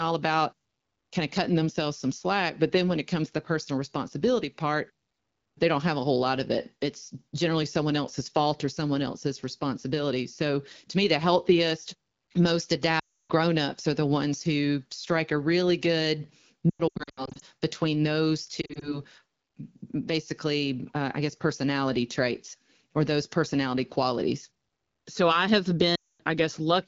all about kind of cutting themselves some slack. But then when it comes to the personal responsibility part, they don't have a whole lot of it. It's generally someone else's fault or someone else's responsibility. So to me, the healthiest, most adaptive grown-ups are the ones who strike a really good middle ground between those two basically uh, i guess personality traits or those personality qualities so i have been i guess